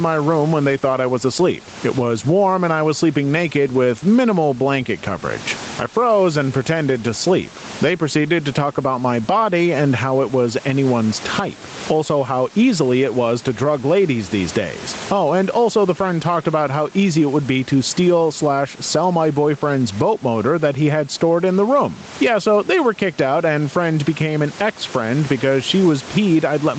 my room when they thought I was asleep. It was warm and I was sleeping naked with minimal blanket coverage. I froze and pretended to sleep. They proceeded to talk about my body and how it was anyone's type. Also, how easily it was to drug ladies these days. Oh, and also the friend talked about how easy it would be to steal slash sell my boyfriend's boat motor that he had stored in the room. Yeah, so they were kicked out and friend became an ex-friend because she was peed I'd let